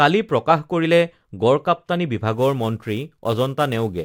কালি প্ৰকাশ কৰিলে গড়কাপ্টানী বিভাগৰ মন্ত্ৰী অজন্তা নেওগে